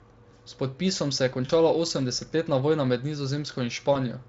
S podpisom se je končala osemdesetletna vojna med Nizozemsko in Španijo.